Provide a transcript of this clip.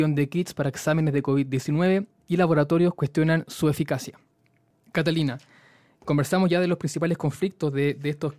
millón de kits para exámenes de COVID-19 y laboratorios cuestionan su eficacia. Catalina, conversamos ya de los principales conflictos de, estos